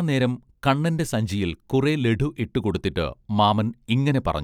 കണ്ണന്റെ സഞ്ചിയിൽ കുറെ ലഡു ഇട്ടുകൊടുത്തിട്ട് മാമൻ ഇങ്ങനെ പറഞ്ഞു